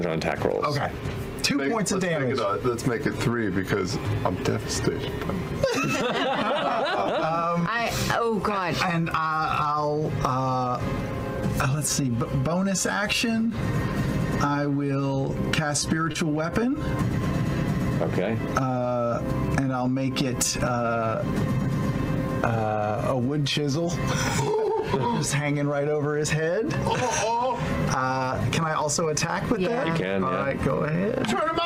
on attack rolls. Okay, two make, points of damage. Make it, uh, let's make it three because I'm devastated. um, I oh god. And uh, I'll uh, let's see. bonus action, I will cast spiritual weapon. Okay. Uh, and I'll make it uh, uh, a wood chisel. just hanging right over his head. Uh, uh. uh, can I also attack with yeah. that? You can. All yeah. right, go ahead. Turn him